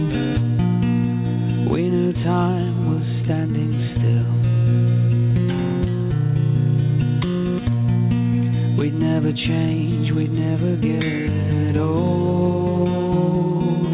We knew time was standing still. We'd never change, we'd never get old.